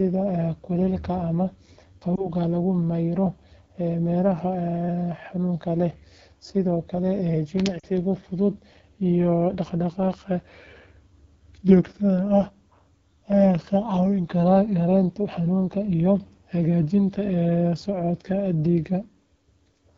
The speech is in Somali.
sida kuleylka ama qabowga lagu mariyo meelaha xanuunka leh. Sidoo kale, jimicsiga fudud iyo dhaqdhaqaaqa joogtada ah ayaa ka caawin kara yareynta xanuunka iyo hagaajinta socodka dhiigga.